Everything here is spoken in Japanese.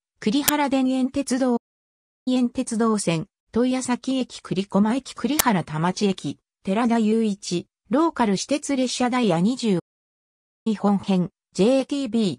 栗原田園鉄道園鉄道線、問屋崎駅栗駒駅栗原田町駅、寺田雄一、ローカル私鉄列車ダイヤ25日本編 JTB2004